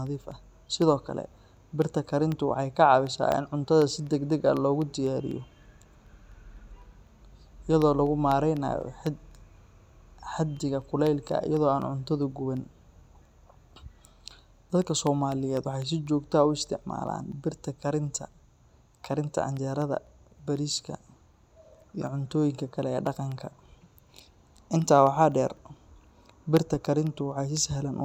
nadiif ah. Sidoo kale, birta karintu waxay kaa caawisaa in cuntada si degdeg ah loogu diyaariyo, iyadoo lagu maareynayo xaddiga kulaylka iyadoo aan cuntadu guban. Dadka Soomaaliyeed waxay si joogto ah ugu isticmaalaan birta karinta karinta canjeerada, bariiska, iyo cuntooyinka kale ee dhaqanka. Intaa waxaa dheer, birta karintu waxay si sahlan u